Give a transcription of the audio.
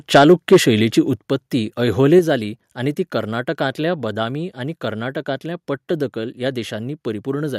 चालुक्य शैलीची उत्पत्ती ऐहोले जाली आनी ती कर्नाटकांतल्या बदामी आनी कर्नाटकांतल्या पट्टदकल ह्या देशांनी परिपूर्ण जाली.